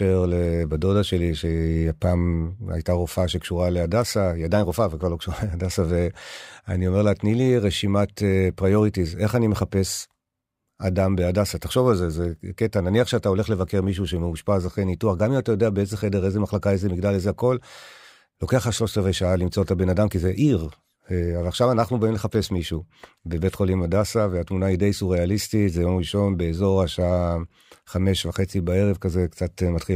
לבת שלי, שהיא הפעם הייתה רופאה שקשורה להדסה, היא עדיין רופאה, אבל כבר לא קשורה להדסה, ואני אומר לה, תני לי רשימת פריוריטיז, אה, איך אני מחפש אדם בהדסה, תחשוב על זה, זה קטע, נניח שאתה הולך לבקר מישהו שמאושפז אחרי ניתוח, גם אם אתה יודע באיזה חדר, איזה מחלקה, איזה מגדל, איזה הכל, לוקח לך שלושת רבעי שעה למצוא את הבן אדם, כי זה עיר, אה, אבל עכשיו אנחנו באים לחפש מישהו בבית חולים הדסה והתמונה היא די סוריאליסטית זה יום ראשון באזור השעה חמש וחצי בערב כזה קצת אה, מתחיל